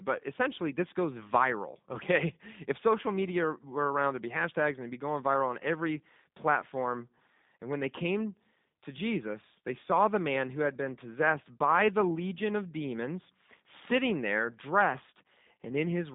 but essentially, this goes viral. Okay, if social media were around, there'd be hashtags and it'd be going viral on every platform. And when they came to Jesus, they saw the man who had been possessed by the legion of demons sitting there, dressed and in his